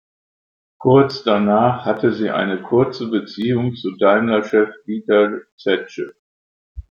Kurz danach hatte sie eine kurze Beziehung zu Daimler-Chef Dieter Zetsche.